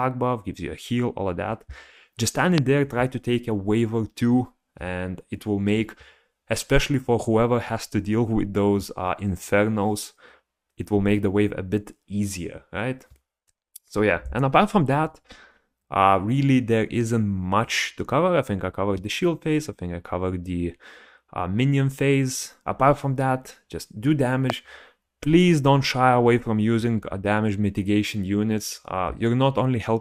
attack buff, gives you a heal, all of that. Just standing there, try to take a wave or two, and it will make, especially for whoever has to deal with those uh, infernos, it will make the wave a bit easier, right? So yeah, and apart from that, uh, really, there isn't much to cover. I think I covered the shield phase. I think I covered the uh, minion phase. Apart from that, just do damage. Please don't shy away from using uh, damage mitigation units. Uh, you're not only helping